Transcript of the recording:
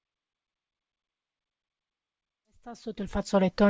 Aida sentiva ardere la sua testa sotto il fazzolettone